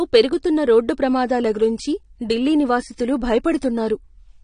పెరుగుతున్న రోడ్డు ప్రమాదాల గురించి ఢిల్లీ నివాసితులు భయపడుతున్నారు.